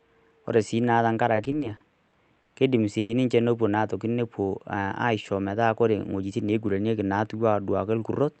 ore sii tenkaraki iena keidim sii niche nepuo asho metaa ore wejitin neiguranieki etiu ena rkurot